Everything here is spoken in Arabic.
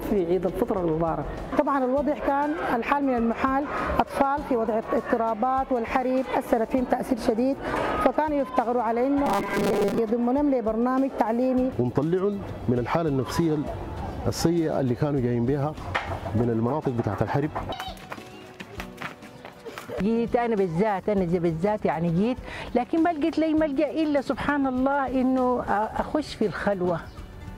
في عيد الفطر المبارك. طبعا الوضع كان الحال من المحال اطفال في وضع اضطرابات والحريب اثرت فيهم تاثير شديد فكانوا يفتقروا على انهم يضمونهم لبرنامج تعليمي. ونطلعهم من الحاله النفسيه السيئه اللي كانوا جايين بها من المناطق بتاعت الحرب. جيت انا بالذات انا زي بالذات يعني جيت لكن ما لقيت لي ملجا الا سبحان الله انه اخش في الخلوه